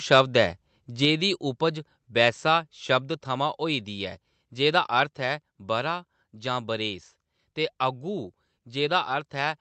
शब्द ऐ जेह्‌दी उपज "बैसा" शब्द थमां होई दी ऐ जेह्‌दा अर्थ ऐ बʼरा जां बरेस, ते "अगु" जेह्‌दा अर्थ ऐ